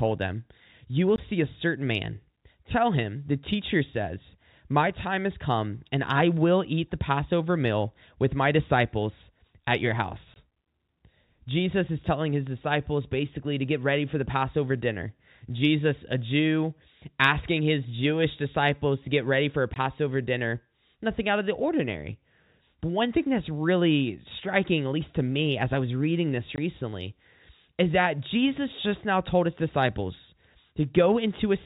told them, you will see a certain man. Tell him, the teacher says. My time has come, and I will eat the Passover meal with my disciples at your house. Jesus is telling his disciples basically to get ready for the Passover dinner. Jesus, a Jew, asking his Jewish disciples to get ready for a Passover dinner. Nothing out of the ordinary. But one thing that's really striking, at least to me, as I was reading this recently, is that Jesus just now told his disciples to go into a